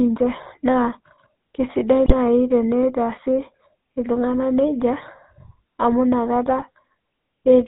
incg. naa kesidai naaji tenaitaasi iltungan nejia, ameu ina kata,